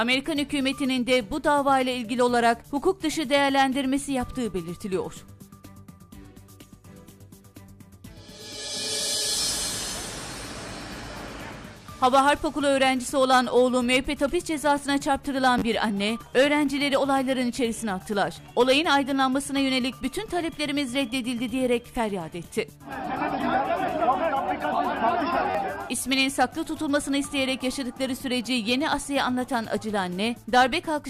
Amerikan hükümetinin de bu davayla ilgili olarak hukuk dışı değerlendirmesi yaptığı belirtiliyor. Hava Harp Okulu öğrencisi olan oğlu müebbet hapis cezasına çarptırılan bir anne, öğrencileri olayların içerisine attılar. Olayın aydınlanmasına yönelik bütün taleplerimiz reddedildi diyerek feryat etti. İsminin saklı tutulmasını isteyerek yaşadıkları süreci yeni Asya'ya anlatan acılı anne, darbe